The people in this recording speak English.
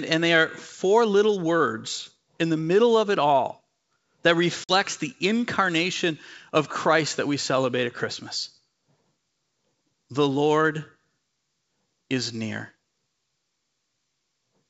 and they are four little words in the middle of it all that reflects the incarnation of Christ that we celebrate at Christmas. The Lord is near.